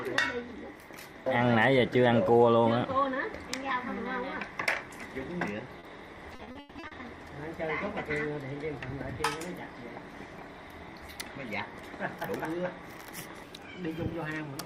được đi ăn nãy giờ chưa ăn cua luôn á đi chung vô hang mà nó